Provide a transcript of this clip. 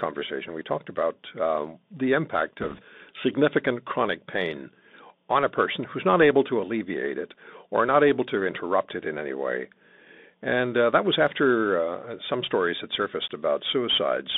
conversation, we talked about um, the impact of significant chronic pain on a person who's not able to alleviate it or not able to interrupt it in any way. And uh, that was after uh, some stories had surfaced about suicides